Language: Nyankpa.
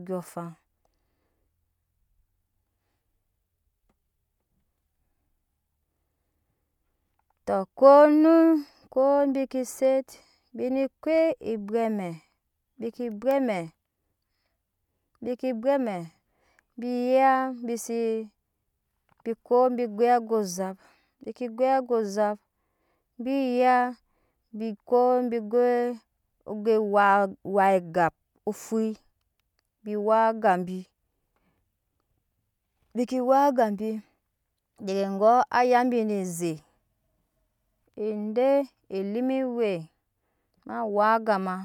ondyɔɔŋafan to ko mu ko bi ke set bike ko ebwe amɛ bike bwɛamɛ bike bwe amɛ bike iyaa bi se biko bi goi aga ozop bike goi aga ozap bi bege gɔɔ aya bi neze ede elim wewe ma walk aga ma